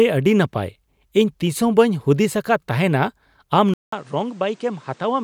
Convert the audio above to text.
ᱟᱹᱰᱤ ᱱᱟᱯᱟᱭ ! ᱤᱧ ᱛᱤᱥᱦᱚᱸ ᱵᱟᱹᱧ ᱦᱩᱫᱤᱥ ᱟᱠᱟᱫ ᱛᱟᱦᱮᱸᱱᱼᱟ, ᱟᱢ ᱱᱚᱶᱟ ᱨᱚᱝ ᱵᱟᱭᱤᱠ ᱮᱢ ᱦᱟᱛᱟᱣᱼᱟ